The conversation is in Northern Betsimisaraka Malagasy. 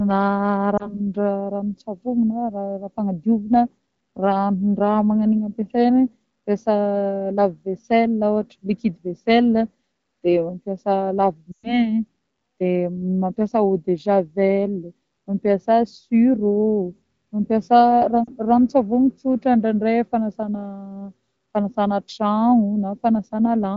Karazagna ranondraha ranon-tsavôny na raha raha fagnadiovana ranondraha magnanigny ampiasainy: mampiasa lave vaisselle ôhatra liquide vaisselle de mampiasa lave de mampiasa eau de javel, mampiasa sûr'Eau, mampiasa rano-ranon-tsavôny tsotra ndraindray fanasana fanasana tragno na fanasana